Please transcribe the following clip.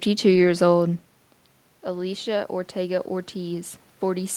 52 years old, Alicia Ortega Ortiz, 46